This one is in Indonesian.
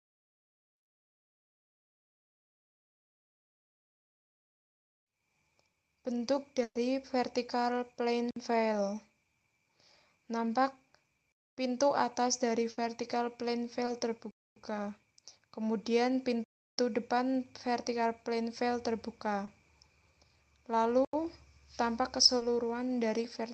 Bentuk dari vertical plane file Nampak pintu atas dari vertical plane file terbuka. Kemudian pintu depan vertical plane file terbuka. Lalu tampak keseluruhan dari